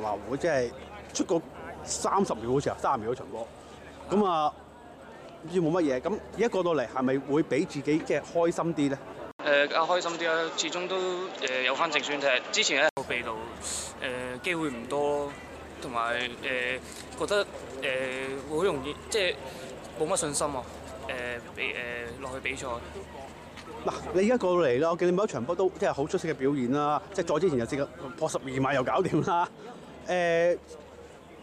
華湖即係出過三十秒好似啊，三十秒嗰場波，咁啊。唔知冇乜嘢，咁而家過到嚟係咪會俾自己即係開心啲咧？誒開心啲啊！始終都誒有翻正選踢，之前喺後備度誒機會唔多，同埋誒覺得誒好容易即係冇乜信心啊！誒比誒落去比賽嗱，你而家過到嚟啦，我見你每一場波都即係好出色嘅表現啦，即係再之前又試過破十二碼又搞掂啦，誒。